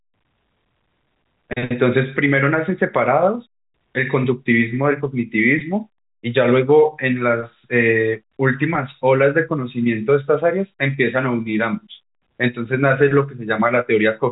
entonces, primero nacen separados el conductivismo del cognitivismo y ya luego en las eh, últimas olas de conocimiento de estas áreas empiezan a unir ambos. Entonces nace lo que se llama la teoría